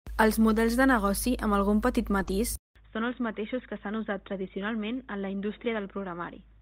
Els models de negoci, amb algun petit matís, són els mateixos que s'han usat tradicionalment en la indústria del programari.